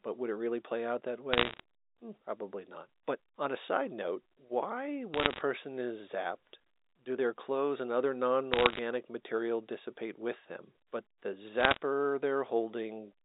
but would it really play out that way? Hmm, probably not. But on a side note, why, when a person is zapped, do their clothes and other non organic material dissipate with them, but the zapper they're holding